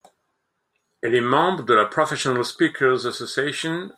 Elle est membre de la Professional Speakers Association